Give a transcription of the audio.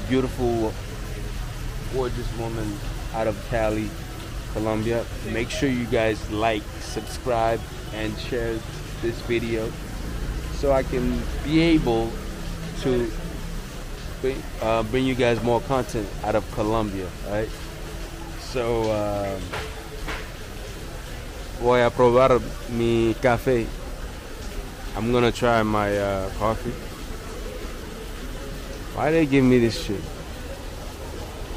beautiful, gorgeous woman out of Cali, Colombia. Make sure you guys like, subscribe, and share this video so I can be able to bring, uh, bring you guys more content out of Colombia, right? So, uh, voy a probar mi café. I'm gonna try my uh, coffee. Why they give me this shit?